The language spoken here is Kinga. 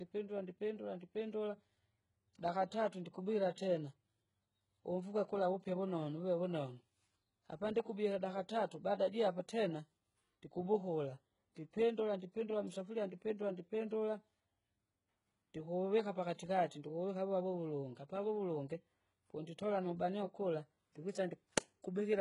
ndipindula ndipindula ndipindula, daka tatu ndikubwira tena, umvuke kula wupye vunonu uwe wunonu. Apa ndikubye daka tatu baada japo tena, ndikubukula, ndipindula ndipindula musafuria ndipindula ndipindula, ndiukuvuvika apakatikati ndukuvuvika vuva vuvulunga pavuvulunge apavuvulunge, ponditola kula ndikwisa kubikila